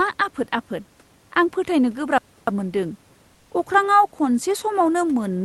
आफोद आफोद! आं फोथायनो गोब्राब मोन्दों अख्राङाव खनसे समावनो मोन्नै